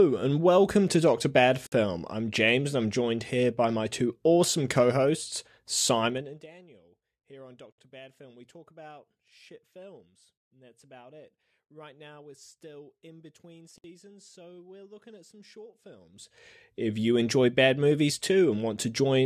and welcome to Dr. Bad Film. I'm James and I'm joined here by my two awesome co hosts, Simon and Daniel. Here on Dr. Bad Film, we talk about shit films, and that's about it. Right now, we're still in between seasons, so we're looking at some short films. If you enjoy bad movies too and want to join